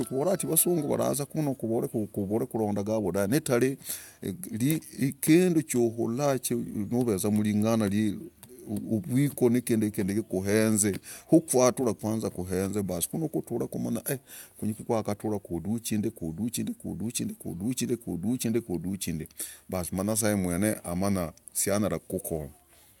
kovora ati vasungu varaza kunu kovore kuvuri koronda gavo dave nitari kindu chuhula chu nuveza mring'ana uvwiku nikindi nokohenze hukwatura kwanza kuduchindi kuduchindi, kuduchindi kuduchindi kuduchindi baas manyasaye mwene amanya sianyara kukokonya.